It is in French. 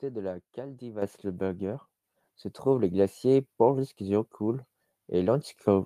de la Kaldidalsvegur se trouvent les glaciers Þórisjökull et Langjökull.